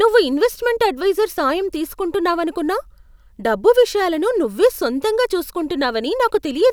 నువ్వు investment advisor సాయం తీసుకుంటున్నావనుకున్నా, డబ్బు విషయాలను నువ్వే సొంతంగా చూసుకుంటున్నావని నాకు తెలియదు.